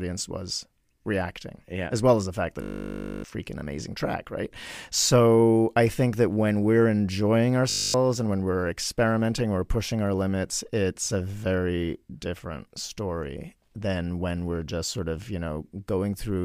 audience was reacting. Yeah. As well as the fact that freaking amazing track, right? So I think that when we're enjoying ourselves and when we're experimenting or pushing our limits, it's a very different story than when we're just sort of, you know, going through,